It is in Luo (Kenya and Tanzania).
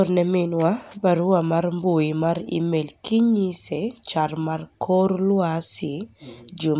iorne minwa barua mar mbui mar email kinyise chal mar kor lwasi juma